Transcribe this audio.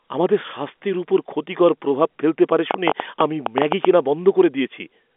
আমাদের স্বাস্থ্যের ওপর ক্ষতিকর প্রভাব ফেলতে পারে শুনে আমি ম্যাগি কেনা বন্ধ করে দিয়েছি।